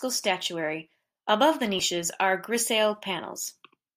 statuary; above the niches are grisaille panels.